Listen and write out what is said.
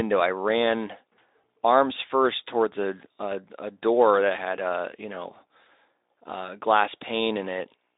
window. I ran arms first towards a, a, a door that had a uh, you know a uh, glass pane in it,